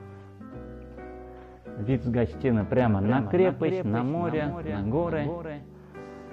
Вид с гостиной прямо на крепость, на море, на горы.